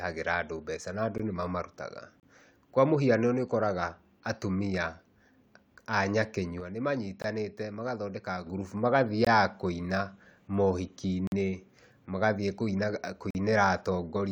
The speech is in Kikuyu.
marehagĩra andũ mbeca na andũ nĩ mamarũtaga. Kwa mũhiano nĩukoraga atumia a nyakĩnyua nĩmanyitanĩte magathondeka ngurubu, magathiaga kũina mohiki-inĩ, magathie kũinĩra atongoria,